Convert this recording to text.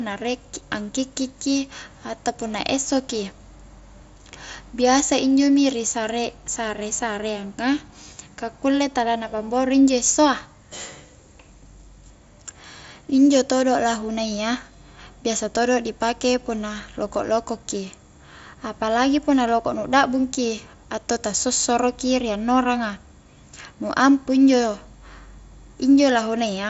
punna rie angkikki ki atau punna esso ki biasa injomi ri sare-sare-sareangnga ka kulle tala na pamboro injo essoa injo todo lahuna iya biasa todo dipake punna loko'-loko' ki apalagi punna loko' nu dakbungki atau tasossoro ki ri annoranga nu ampuh injo injo lahunayya